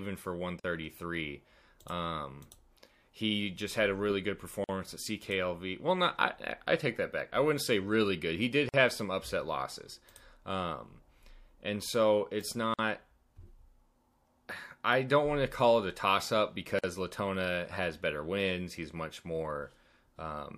even for 133. Um, he just had a really good performance at CKLV. Well, not I, I take that back. I wouldn't say really good. He did have some upset losses, um, and so it's not. I don't want to call it a toss up because Latona has better wins. He's much more um,